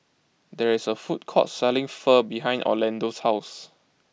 there is a food court selling Pho behind Orlando's house